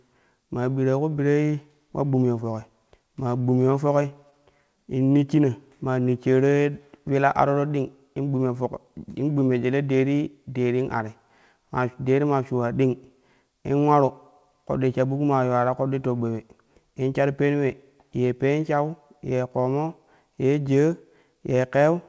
maa bira ku biroi illa gbumiyo foki, maa gbumyo foki in nyishshina maa nyishshara ye wila aroro ding in gbumyo foki, in gbumyo jele deeti, deetin ari deet maa shuula ding in ularu koɗɗi sha buk maa yuwa no koɗɗi toɓɓoule in shar peen ule ye peen shau, ye kooino, ye jza, ye keuu